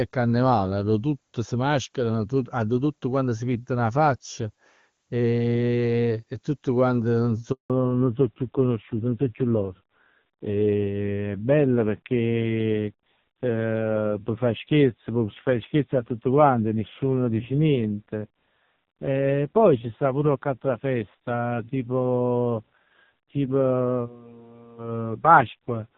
è Carnevale, arò tutt s' mascherano, arò tutt quant s' pittan 'a facc. E tutt quant nun so, nun so chiù conosciuti, nun so chiù loro. è bella perchè può fa scherzi, può fa 'e scherzi a tutt quant e nisciun dice nient. E poi ci sta pur cocch'ata festa, tipo, tipo, Pasqua,